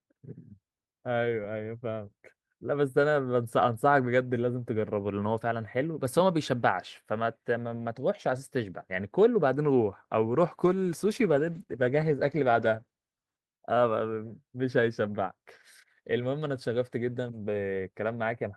ايوه ايوه فاهم لا بس انا بنص- انصحك بجد لازم تجربه لان هو فعلا حلو بس هو ما بيشبعش فما ت... ما ما تروحش على اساس تشبع يعني كل وبعدين روح او روح كل سوشي وبعدين تبقى جهز اكل بعدها اه ما- مش هيشبعك المهم انا اتشرفت جدا بالكلام معاك يا